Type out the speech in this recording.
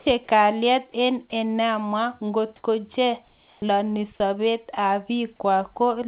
galyet eng emenwa, ngotko chalani sabeet ab biik kwak ko